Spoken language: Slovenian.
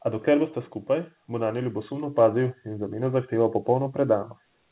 A dokler bosta skupaj, bo nanjo ljubosumno pazil in v zameno zahteval popolno predanost.